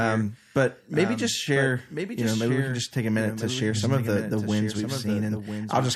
here. Um, but maybe just share, you know, maybe we can just take a minute to share mm-hmm. some of mm-hmm. the the wins we've